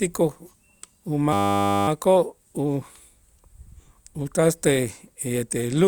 o makoo' utraste ete